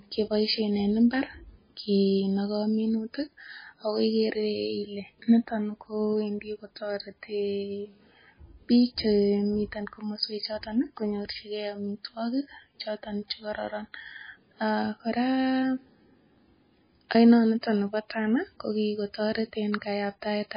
kepoishen eng' imbar kiinogo minutik akigere kole nitok kowendi kotoreti piich chemii komoswek choton konyorchigei amitwogik choton chekaroron ak koraa oinot nitok nepo Tana ko kigotoret eng' kayaptoet